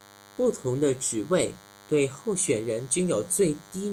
不同的职位对候选人均有最低